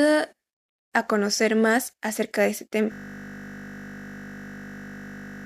ayude a conocer más acerca de este tema.